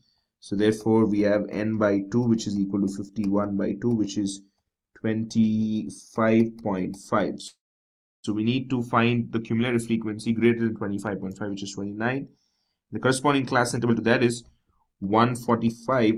So therefore we have n by 2, which is equal to 51 by 2, which is 25.5 so we need to find the cumulative frequency greater than 25.5 which is 29 the corresponding class interval to that is 145